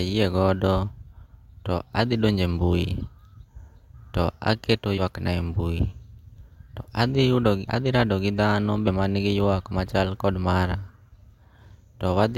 okayie godo to athi donje e mbui to aketo ywakna e mbui to athi rado gi thano to manigi ywak machal kod mara to wathi